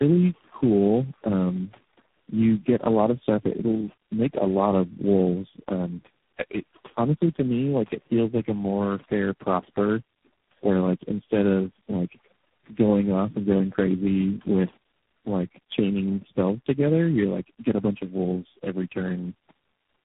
really cool. Um, you get a lot of stuff. It'll make a lot of wolves. Um, it honestly to me like it feels like a more fair prosper, where like instead of like going off and going crazy with like chaining spells together. You're like get a bunch of wolves every turn